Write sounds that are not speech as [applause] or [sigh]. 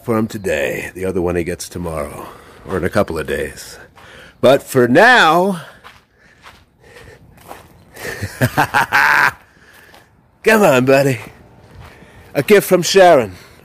for him today? The other one he gets tomorrow or in a couple of days. But for now, [laughs] come on, buddy. A gift from Sharon,